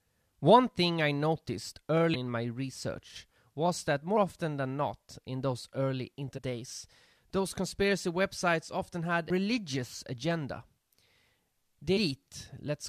One thing I noticed early in my research was that more often than not in those early internet days, those conspiracy websites often had religious agenda. The elite, let's